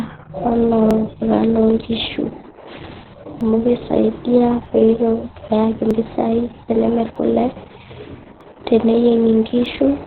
oloongishu amu keisaidiapeayaki impisai tenemir kule tenetieng inkishu